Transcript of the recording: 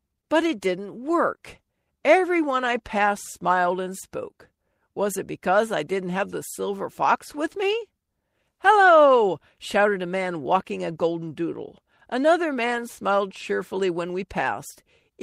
But it didn't work. Everyone I passed smiled and spoke. Was it because I didn't have the silver fox with me? Hello! shouted a man walking a golden doodle. Another man smiled cheerfully when we passed,